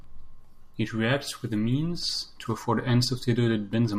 It reacts with amines to afford N-substituted